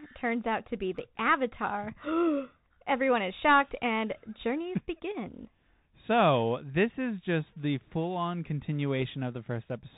turns out to be the Avatar. Everyone is shocked, and journeys begin. So this is just the full-on continuation of the first episode